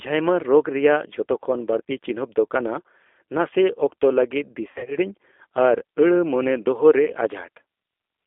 Alzheimer ᱨᱳᱜᱽ ᱨᱮᱭᱟᱜ ᱡᱷᱚᱛᱚ ᱠᱷᱚᱱ ᱵᱟᱹᱲᱛᱤ ᱪᱤᱱᱦᱟᱹᱯ ᱫᱚ ᱠᱟᱱᱟ ᱱᱟᱥᱮ ᱚᱠᱛᱚ ᱞᱟᱹᱜᱤᱫᱫᱤᱥᱟᱹ ᱦᱤᱲᱤᱧ ᱟᱨ ᱟᱹᱲᱟᱹ ᱢᱚᱱᱮ ᱫᱚᱦᱚ ᱨᱮ ᱟᱸᱡᱷᱟᱴ ᱾